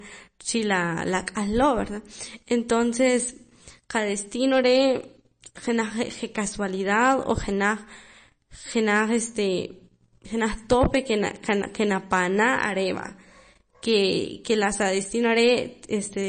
chii laa la ak'al loo' verdad entonces qadestino re' je' jenaj casualidad o jenaj jenaj este jenaj tope ke ke napana are' va ke ke la sa destino are' este